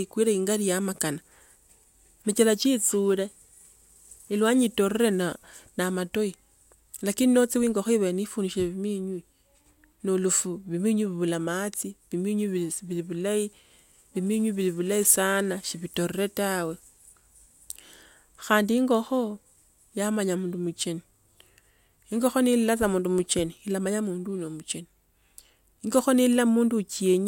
ikwere ingali ya makhana. Mechera chisu ure, elwanyi tore na na matoi, lakini no tsui ingokho ipeni furishen bimwinyi, no ulufu bimwinyi bu bhula maatsi, bimwinyi bhil bhi- bhi- bhulayi bimwinyi bhil bhulayi sana si vitore tawe. Khandi ing'okho, yamanya mundu mcheni, ing'okho neilala mundu muche, ila manya mundu huyo no umecheni. ing'okho neilola mundu uchienyile.